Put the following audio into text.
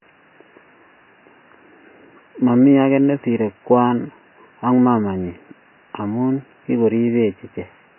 Mami age nesire Kwan ago mamaenyi amugigoribech iche